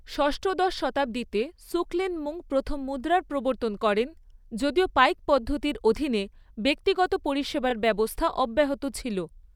ষষ্ঠদশ শতাব্দীতে সুক্লেনমুং প্রথম মুদ্রার প্রবর্তন করেন, যদিও পাইক পদ্ধতির অধীনে ব্যক্তিগত পরিষেবার ব্যবস্থা অব্যাহত ছিল।